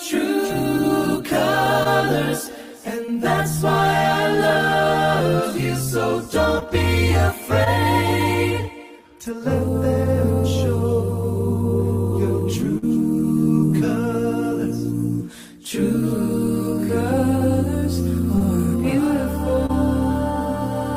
That's why I love you, so don't be afraid to love. them.